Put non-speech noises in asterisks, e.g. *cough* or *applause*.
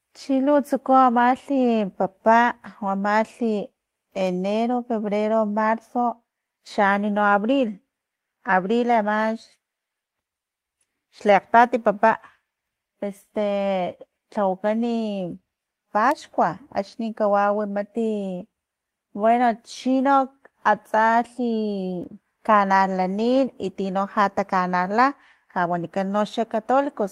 Chilu tsuku amalhi papa, amalhi enero, febrero, marzo, chani no abril, abril no ama x- xle akgtati papa, *hesitation* e tlawakini paxkua axni kawai matibuena chi no atsalhi kanalanin i tino lha takanala kawanikan noxa xa catolicos